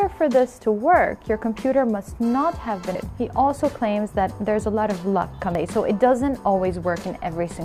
order for this to work, your computer must not have been He also claims that there's a lot of luck coming play, so it doesn't always work in every single